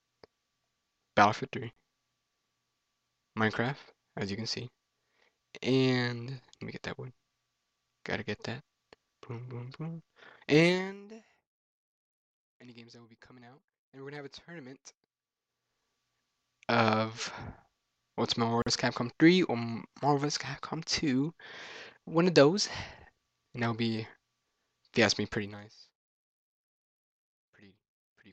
Battlefield 3, Minecraft, as you can see, and let me get that one. Gotta get that. Boom, boom, boom. And any games that will be coming out. And we're going to have a tournament of what's well, Marvel's Capcom 3 or Marvel's Capcom 2. One of those. And that'll be, if you ask me, pretty nice. Pretty, pretty